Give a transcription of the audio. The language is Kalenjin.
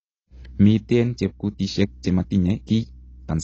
miten chepkutishek chematinye kiiy Tanzania